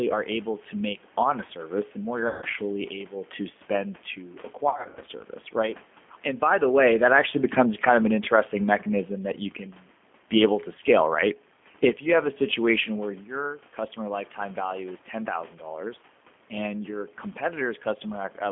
are able to make on a service, the more you're actually able to spend to acquire that service, right? And by the way, that actually becomes kind of an interesting mechanism that you can be able to scale, right? If you have a situation where your customer lifetime value is $10,000 and your competitor's customer uh,